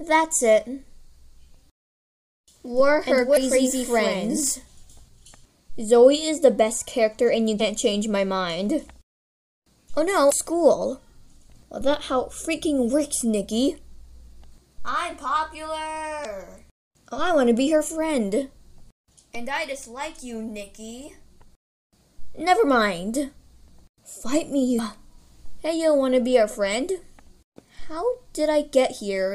That's it. We're her, we're her crazy friends. friends. Zoey is the best character and you can't change my mind. Oh no, school. Well, oh, that how freaking works, Nikki. I'm popular. I want to be her friend. And I dislike you, Nikki. Never mind. Fight me, you a. Hey, you want to be our friend? How did I get here